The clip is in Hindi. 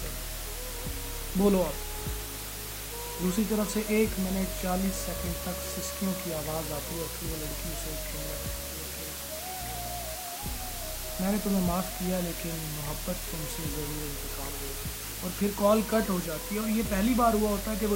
कर लो बोलो आप दूसरी तरफ से एक मिनट चालीस सेकंड तक सिस्कियों की आवाज आती है और फिर वो लड़की उसे एक जुमला कहती है कि मैंने तुम्हें माफ किया लेकिन मोहब्बत तुमसे जरूर इंतकाम लेगी और फिर कॉल कट हो जाती है और ये पहली बार हुआ होता है कि वो